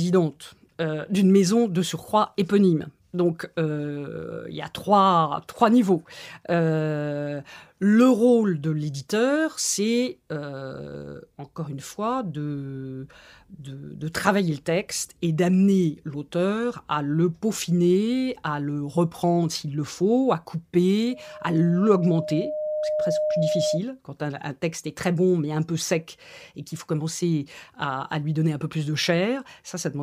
présidente euh, d'une maison de surcroît éponyme. Donc, euh, il y a trois, niveaux. Euh, le rôle de l'éditeur, c'est, encore une fois, de, travailler le texte et d'amener l'auteur à le peaufiner, à le reprendre s'il le faut, à couper, à l'augmenter, c'est presque plus difficile quand un, texte est très bon mais un peu sec et qu'il faut commencer à, lui donner un peu plus de chair. Ça, ça